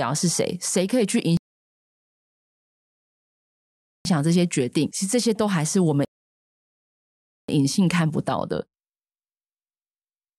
僚是谁？谁可以去影响这些决定？其实这些都还是我们隐性看不到的。